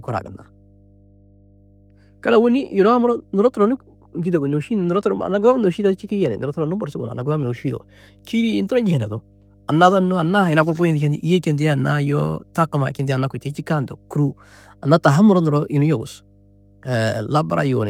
korã gunna. Garru ôwonni yuna muro nuro turonno njîde gunú, nôuši-ĩ anna guda-ã mannu yidada čîki yani nuro turonnu borsu gunú, anna guda-ã mannu nôuši yidao, čîidi yunu turo njihinedú, anna ada nû anna-ã ha yuna guru guyundu čendĩ yîe čendiã na, yoo takumma čindiã anna kôi tohi čukã ndoo kûru, anna taa ha muro nuro yunu yogus, labara yuu